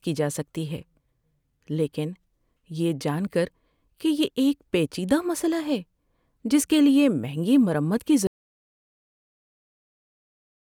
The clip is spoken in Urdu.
کی جا سکتی ہے، لیکن یہ جان کر کہ یہ ایک پیچیدہ مسئلہ ہے جس کے لیے مہنگی مرمت کی